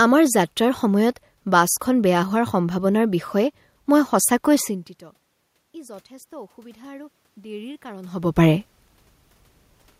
আমাৰ যাত্ৰাৰ সময়ত বাছখন বেয়া হোৱাৰ সম্ভাৱনাৰ বিষয়ে মই সঁচাকৈয়ে চিন্তিত, ই যথেষ্ট অসুবিধা আৰু দেৰিৰ কাৰণ হ'ব পাৰে।